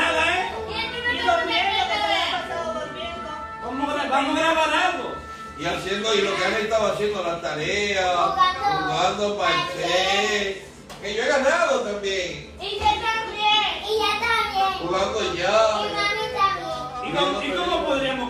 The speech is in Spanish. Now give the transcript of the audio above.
¿eh? Y durmiendo, Vamos a, vamos a grabar algo. Y haciendo, y lo que han estado haciendo, la tarea, jugando, jugando que yo he ganado también jugando ya ¿Y, cómo, podríamos